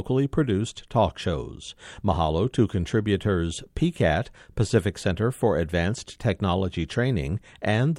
locally produced talk shows. Mahalo to contributors PCAT, Pacific Center for Advanced Technology Training, and